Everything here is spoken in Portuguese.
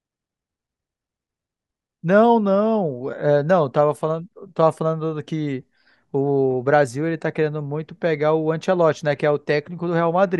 Não, não, é, não, tava falando, tava falando do que o Brasil ele tá querendo muito pegar o Ancelotti, né, que é o técnico do Real Madrid.